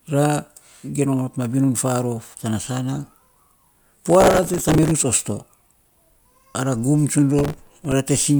ragim ror ma binun farof tan na sana puarara te tameruts osto ara gum tsun ror ara te sing